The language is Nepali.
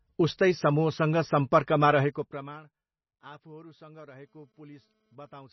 उस्तै समूहसँग सम्पर्कमा रहेको प्रमाण आफूहरूसँग रहेको पुलिस बताउँछन्।